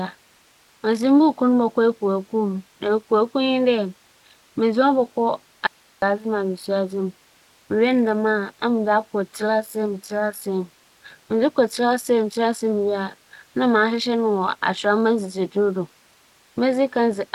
dͻͻso na merehyehyɛ a, dza mebɛyɛ nye dɛ, mebedzi kan m'ahwɛ buukuu no n'akɛse na m'akyekyɛ mu akͻ nketsewa na akɛse. ͻno ekyir no mobͻhwɛ buukuu no n'ahoͻdzen a okitsa dɛ akyɛr ma agogow anaa ͻyɛ fofor ntsi no ho no yɛ dzen. Na merehyehyɛ